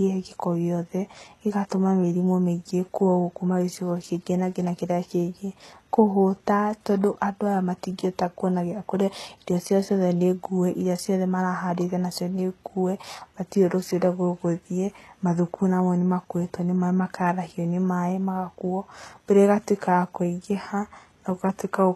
gĩko gĩothe ĩgatũma mĩrimũ mĩingĩ ĩkuo kuma gĩcigo kĩmwe nginya kĩrĩa rĩngĩ, kũhũta tondu andũ aya matingĩhota kuona gĩa kũrĩa irio ciao ciothe nĩngue irio iria nacio marahandĩte nĩngue matiũĩ ũrĩa rũcio gũthiĩ mathukuru namo nimakue nĩ maĩ makarahio nĩ maĩ magakuo mbura ĩgatuĩka ya kũingĩha na gũgatũĩka